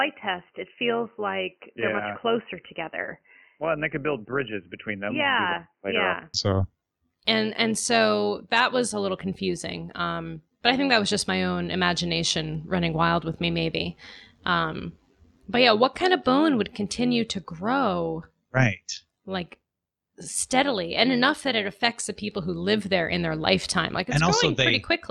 flight test, it feels like they're yeah. much closer together. Well, and they could build bridges between them. Yeah, yeah. On, so and and so that was a little confusing. Um, but I think that was just my own imagination running wild with me, maybe. Um, but yeah, what kind of bone would continue to grow? Right. Like steadily and enough that it affects the people who live there in their lifetime. Like it's and growing they, pretty quickly.